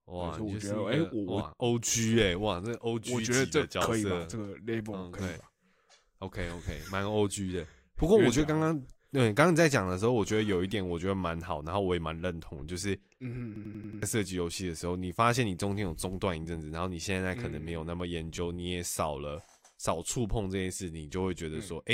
哇，我觉得，哎，我我 O G 哎，哇，这 O G 我觉得这可以嘛，这个 Label 可以嘛，OK OK，蛮 O G 的。不过我觉得刚刚，对，刚刚在讲的时候，我觉得有一点，我觉得蛮好，然后我也蛮认同，就是个设计游戏的时候，你发现你中间有中断一阵子，然后你现在可能没有那么研究，你也少了少触碰这件事情，就会觉得说，哎，